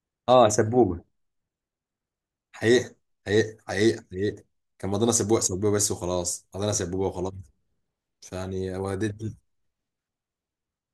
اه سبوبه حقيقه حقيقه حقيقه حقيقه كان مضينا سبوبه سبوبه بس وخلاص مضينا سبوبه وخلاص فيعني هو دي دي-